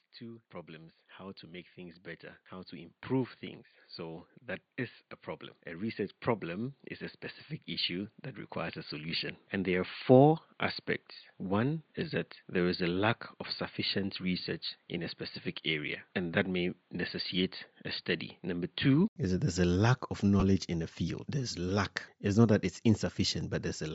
to problems, how to make things better, how to improve things. So that is a problem. A research problem is a specific issue that requires a solution. And there are four aspects. One is that there is a lack of sufficient research in a specific area, and that may necessitate a study. Number two is that there's a lack of knowledge in the field. There's lack. It's not that it's insufficient, but there's a